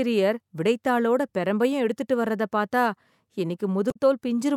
ஆசிரியர் விடைத் தாளோட பிரம்பையும் எடுத்துட்டு வர்றத பாத்தா, இன்னிக்கு முதுகுத் தோல் பிஞ்சுரும்